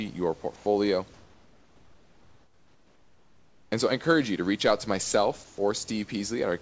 your portfolio. And so I encourage you to reach out to myself or Steve Peasley at our